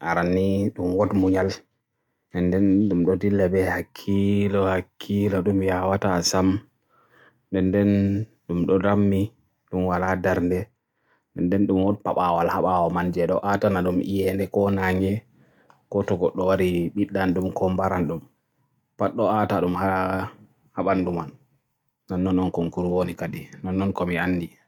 laato mo un anndi e dow doggudu e ko mo un anndi e dow gimi. Igga mi laato e dow mo un anndi e dow doggudu, ngam doggudu e ɓeyda jaamu maa, amma gimi e ɗusta daraja bo a mawnaata e gite yimɓe